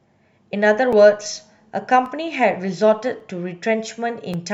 in other words a company had resorted to retrenchment in